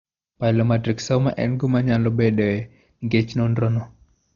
Pilomatrixoma en gima nyalo bedoe nikech nonrono.